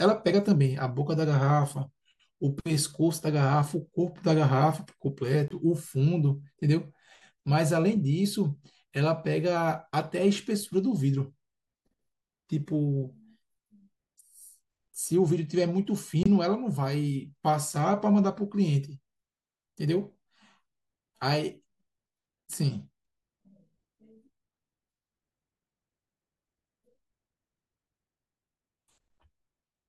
ela pega também a boca da garrafa, o pescoço da garrafa, o corpo da garrafa por completo, o fundo, entendeu? Mas, além disso, ela pega até a espessura do vidro. Tipo, se o vidro tiver muito fino, ela não vai passar para mandar para o cliente Entendeu? Aí, sim,